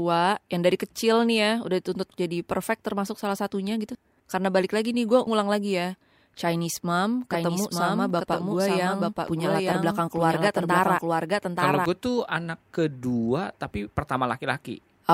tua, yang dari kecil nih ya udah dituntut jadi perfect termasuk salah satunya gitu. Karena balik lagi nih gue ngulang lagi ya, Chinese mom ketemu sama bapak gue yang punya latar belakang keluarga tentara. Kalau gue tuh anak kedua tapi pertama laki-laki.